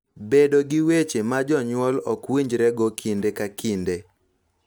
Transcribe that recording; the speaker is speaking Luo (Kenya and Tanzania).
Bedo gi weche ma jonyuol ok winjrego kinde ka kinde